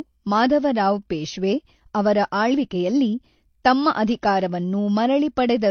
ಮಾಧವರಾವ್ ಪೇಶ್ವೆ ಅವರ ಆಳ್ವಿಕೆಯಲ್ಲಿ ತಮ್ಮ ಅಧಿಕಾರವನ್ನು ಮರಳಿ ಪಡೆದರು.